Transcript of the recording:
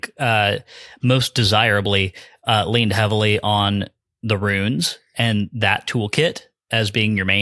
uh, most desirably uh, leaned heavily on the runes and that toolkit as being your main